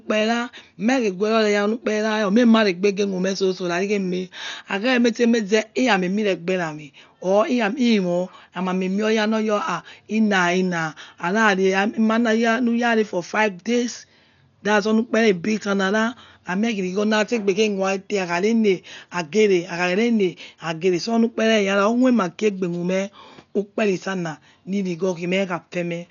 me regeh onuk perera omemaregbe mumesoso rakikhemeh ami meze iramoi mi regbe rami or eh mor hamai oya nor your ha inaina harare hamema nuyare for five days that is oni ukpere big sallah ra ami efhi righo natsa egbeke murate akhare ne agere akharene agere raki omemeki ukperi sallah ni irigho kime khafeme.